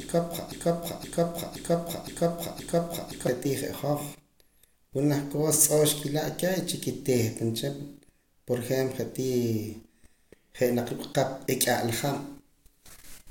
chikop ja'ar je' ti je' hoj wila janaj cosa tz'oo' xkilaa' keh chi kitihpam cha por ejemplo je' tii je' naak nkap nq'ala haab'.